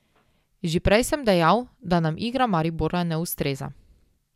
Že prej sem dejal, da nam igra Maribora ne ustreza.